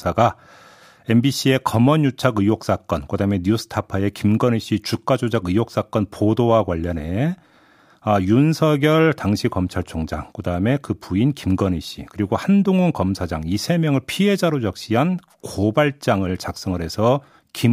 검사가 MBC의 검언 유착 의혹 사건, 그다음에 뉴스타파의 김건희 씨 주가 조작 의혹 사건 보도와 관련해 아, 윤석열 당시 검찰총장, 그다음에 그 부인 김건희 씨, 그리고 한동훈 검사장 이 세 명을 피해자로 적시한 고발장을 작성을 해서